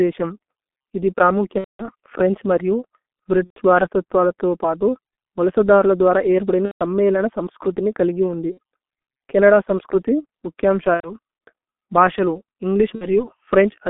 ദേശമ്। ഇതി പ്രമുക്യന്ഗ ഫ്രേന്ഛ് മര്യു ഭ്രിതിശ്। വരഥത്വല തോ പതോ വലസദര്ല ദൂര। ഐര്ബുദേന സമ്മേ ലന സമ്സ്ക്രുതി നി കലിഗി। ഉന്ദി ഛനദ സമ്സ്ക്രുതി മുഖ്യമ് ശലു। ഭശലോ ഏന്ഗ്ലിശ് ഫ്രേന്ഛ്